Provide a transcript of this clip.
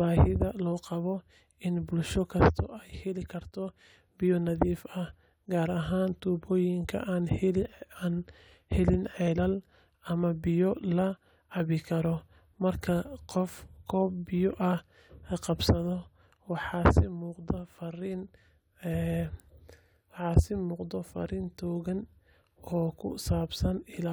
baahida loo qabo in bulsho kasta ay heli karto biyo nadiif ah, gaar ahaan tuulooyinka aan helin ceelal ama biyo la cabbi karo. Marka qof koob biyo ah qabsado, waxaa ii muuqda fariin togan oo ku saabsan